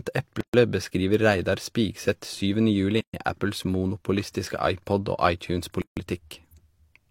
eple" beskriver Reidar Spigseth 7. juli Apples monopolistiske iPod- og iTunes-politikk.